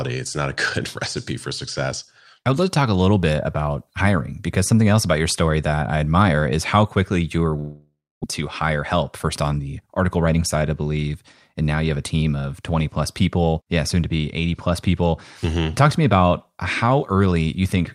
It's not a good recipe for success. I would love to talk a little bit about hiring because something else about your story that I admire is how quickly you were to hire help, first on the article writing side, I believe. And now you have a team of 20 plus people. Yeah, soon to be 80 plus people. Mm-hmm. Talk to me about how early you think